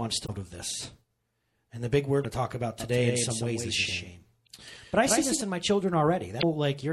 wants to out of this. And the big word to talk about today in some ways is shame. But I see this in my children already. That's like, you're